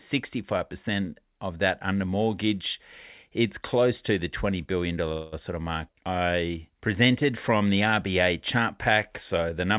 65% of that under mortgage. It's close to the $20 billion sort of mark. I presented from the RBA chart pack, so the numbers